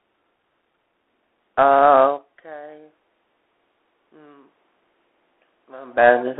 Ah, okay. Mh, va bene,